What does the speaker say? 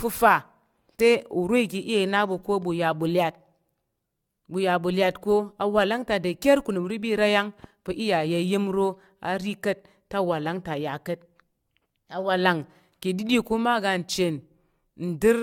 fəfa te uro igi i ya i na ɓu ko ɓu ya ɓu lyat ɓu ya ɓu lyat ko awalang ta dəker ku nəm ro i ɓi ra ayang, pa̱ i ya ya iya̱m ro pa̱ a ri ka̱t te awalang ta ya ka̱t. Awalang ki didi kuma aga nchen ndər